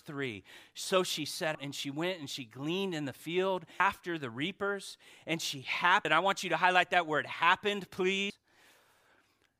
3 So she set and she went and she gleaned in the field after the reapers and she happened, and I want you to highlight that word happened, please,